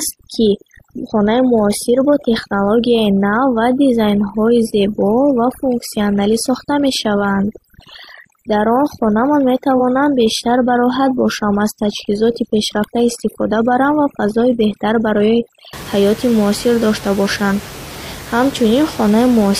аст, ки хонаи муосир бо технологияи нав ва дизайнҳои зебо ва функсионалӣ сохта мешаванд. Дар он хона ман метавонам бештар бароҳат бошам, аз таҷҳизоти пешрафта истифода барам ва фазои беҳтар барои ҳаёти муосир дошта бошам. Ҳамчунин, хонаи муосир